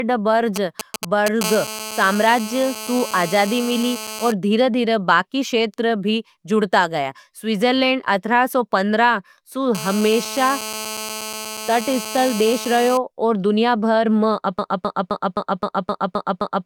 बर्ज बर्ग साम्राज्य सु आजादी मिली और धीरे-धीरे बाकी क्षेत्र भी जुड़ता गया। स्वीजरलेंड अट्ठारह सौ पंद्रहसु हमेशा तटस्थल देश रहो और दुनिया भर मं अपनी